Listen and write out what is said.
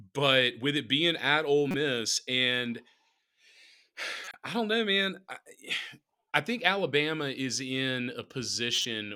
but with it being at Ole Miss, and I don't know, man. I, I think Alabama is in a position